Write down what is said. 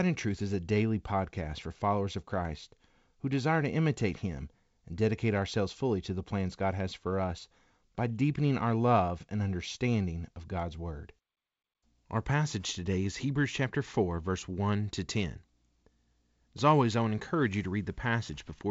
in Truth is a daily podcast for followers of Christ who desire to imitate Him and dedicate ourselves fully to the plans God has for us by deepening our love and understanding of God's Word. Our passage today is Hebrews chapter 4, verse 1 to 10. As always, I would encourage you to read the passage before